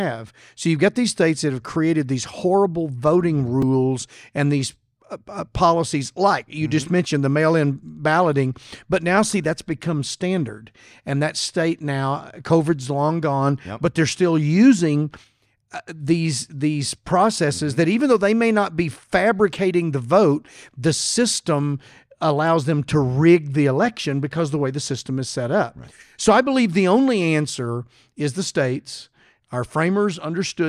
have. So you've got these states that have created these horrible voting rules and these uh, uh policies like you mm-hmm. just mentioned the mail-in balloting but now see that's become standard and that state now covid's long gone yep. but they're still using uh, these these processes mm-hmm. that even though they may not be fabricating the vote the system allows them to rig the election because the way the system is set up. Right. So I believe the only answer is the states. Our framers understood